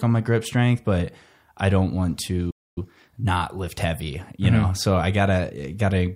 on my grip strength, but I don't want to not lift heavy. You mm-hmm. know, so I gotta gotta